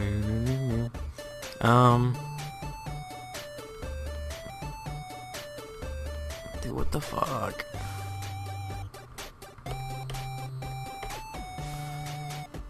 Um. Dude, what the fuck?